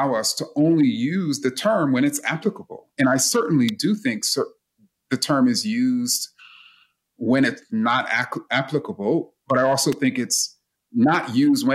us to only use the term when it's applicable. And I certainly do think cer- the term is used when it's not ac- applicable, but I also think it's not used when